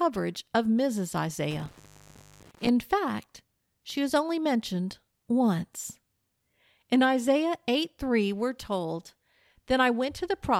coverage of Mrs. Isaiah. In fact, she was only mentioned once. In Isaiah 8 3, we're told, Then I went to the